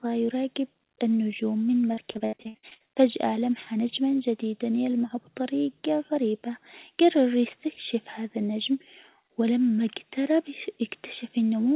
يراجب النجوم من مركبته، فجأة لمح نجماً جديداً يلمع بطريجة غريبة، جرر يستكشف هذا النجم، ولما إجترب إكتشف إنه مو